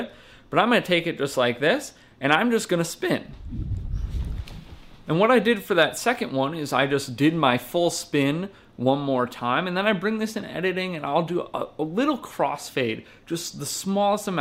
bit. But I'm gonna take it just like this and I'm just gonna spin. And what I did for that second one is I just did my full spin one more time. And then I bring this in editing and I'll do a, a little crossfade, just the smallest